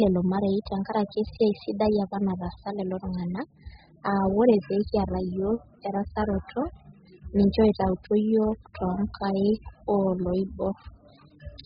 lelo marei tenkaraki esiai sidai apa nataasa lelo tung'anak, ah ore pekiata yiok erasaroto, ninche oitautuo yiok tonkaik oloibor